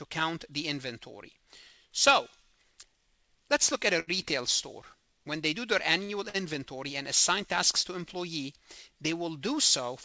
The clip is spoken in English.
count the inventory. So let's look at a retail store when they do their annual inventory and assign tasks to employee, they will do so